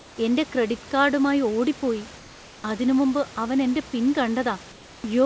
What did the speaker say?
എന്‍റെ ക്രെഡിറ്റ് കാർഡുമായി ഓടിപ്പോയി. അതിനുമുമ്പ് അവൻ എന്‍റെ പിൻ കണ്ടതാ. യ്യോ,